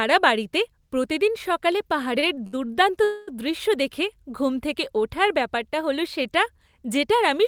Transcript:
ভাড়া বাড়িতে প্রতিদিন সকালে পাহাড়ের দুর্দান্ত দৃশ্য দেখে ঘুম থেকে ওঠার ব্যাপারটা হল সেটা, যেটার আমি